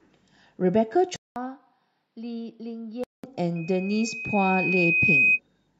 Rebecca Chua Lee Ling Yen and Denise Phua Lay Peng